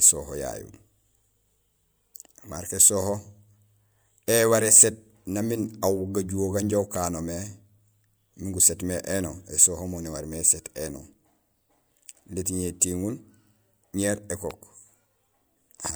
ésoho yayu marok ésoho éwaar ését nang miin ajuho ganja ukano mé miin guséét mé éno, ésoho mo néwaar mé éséét éno. Lét ñé étiŋul ñéér ékook